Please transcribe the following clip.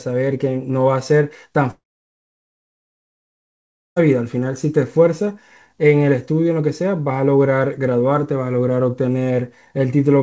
saber que no va a ser tan la vida, al final si te esfuerzas en el estudio, en lo que sea, vas a lograr graduarte, vas a lograr obtener el título